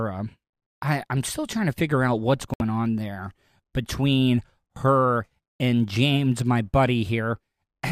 I I'm still trying to figure out what's going on there between her and James, my buddy here.